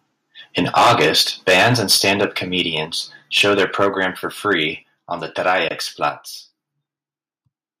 In August bands and stand-up comedians show their program for free on the Dreiecksplatz.